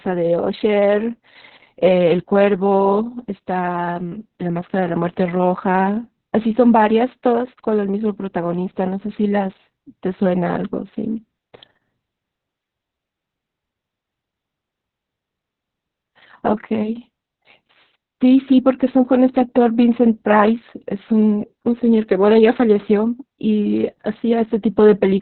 de Usher, eh, El Cuervo, está mm, La Máscara de la Muerte Roja. Así son varias, todas con el mismo protagonista. No sé si las te suena algo, sí. Ok. Sí, sí, porque son con este actor Vincent Price. Es un, un señor que, bueno, ya falleció y hacía este tipo de